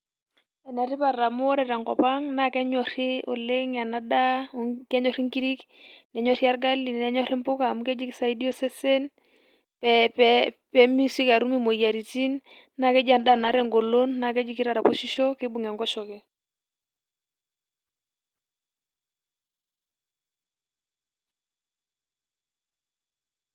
enetipat oleng' amu ore te nkop ang' kenyori oleng ena daa, kenyori inkirik, nenyorri orgali, kisaidia osesen, pee itoki atum imoyiaritin. naa keji edaa naata egolon, naa keji kitaraposhisho kibung' enkoshoke.